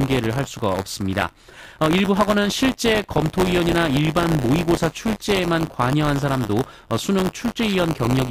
공개를 할 수가 없습니다. 어, 일부 학원은 실제 검토위원이나 일반 모의고사 출제에만 관여한 사람도 수능 출제위원 경력이